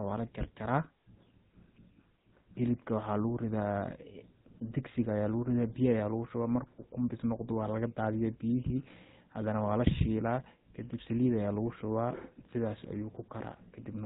waa la jarjaraa ,hilibka waxaa lagu ridaa.. digsiga ayaa lagu ridaa ,kadib biya ayaa lagu shubaa markuu kumbis noqdo waa laga dadiyaa biyihii ,hadane waa la shilaa kadib saliid ayaa lagu shubaa sidaasi ayuu ku karaa kadibna